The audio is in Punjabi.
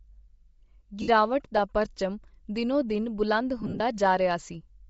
ਗਿਰਾਵਟ ਦਾ ਪਰਚਮ ਦਿਨੋ-ਦਿਨ ਬੁਲੰਦ ਹੁੰਦਾ ਜਾ ਰਿਹਾ ਸੀ.